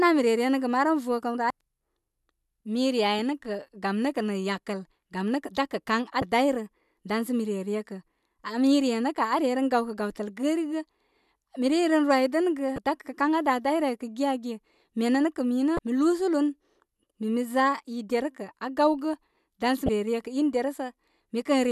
mi re renəgə marəm, vookəm rə, mi re aynəkə' gam nəkə nə yakəl, gam nə' kə' dākə' kaŋ aa day rə. Dan sə mi re rekə. Mi re nə kə', na re ren gawkə gawtəl gərigə. Mirei ren rwi dənəgə. Dakə kaŋ aa daa dairə aykə' giya ge? Mene nə kə' mi nə mi luusə lun min, mi zai derə kə aa gaw nəi dan sə re rekə' in derə sə' mi kə re